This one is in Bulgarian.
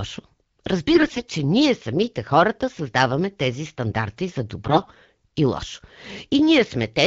лошо. Разбира се, че ние самите хората създаваме тези стандарти за добро и лошо. И ние сме